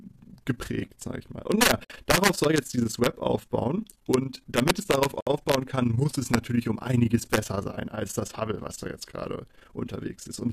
geprägt, sag ich mal. Und naja, darauf soll jetzt dieses Web aufbauen. Und damit es darauf aufbauen kann, muss es natürlich um einiges besser sein als das Hubble, was da jetzt gerade unterwegs ist. Und